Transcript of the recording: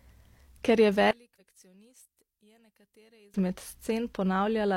Ker je velik perfekcionist, je nekatere izmed scen ponavljala